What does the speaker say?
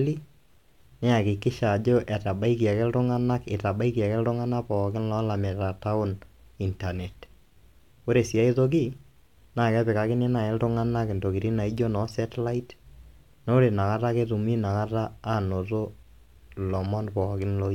neyakikisha ajo itabaikiaki iltunganak, itabaikiaki iltunganak pookin lolamita town internet. Ore sii ae toki naa kepikakini nai iltunganak intokitin naijo noo satelite naa ore inakata ketumi inakata anoto ilomon pookin